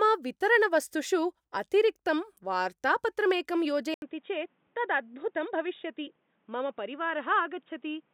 वितरणवस्तुषु अतिरिक्तं वार्तापत्रमेकं योजयन्ति चेत् तदद्भुतं भविष्यति! मम परिवारः आगच्छति,